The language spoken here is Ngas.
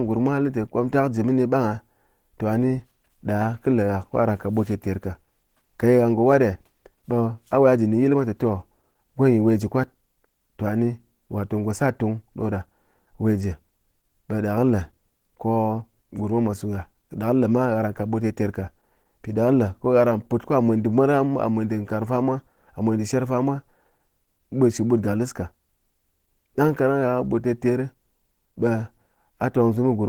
gurm mwa lé té komtak je méni ɓang ghá to gha ni ɗa kɨ le gha ko a ran kat ɓut terter ka, ka ye gha ngo wat eh, a we ji nɗɨn yil ɓe mwa té toh gonyi we ji kwat, toh a ni wato ngo sar túng ɗoɗa we jé ɓe ɗa kɨ le ko gurm mwa mwa su ghá ɗa kɨ le ma gha kɨ ran kat ɓut terter ka, mpi ɗa kɨ le ko gha ran put ko gha mwen dɨ mol gha mwa a mwen dɨ nkarng fa mwa, a mwen ɗe sher fa mwa ɓut shɨ ɓut gaklis ka ɗang kádang gha ɓut terter ɓe a tong zum gurm